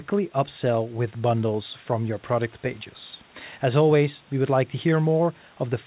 quickly upsell with bundles from your product pages. As always, we would like to hear more of the